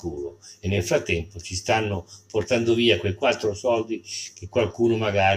culo e nel frattempo ci stanno portando via quei quattro soldi che qualcuno magari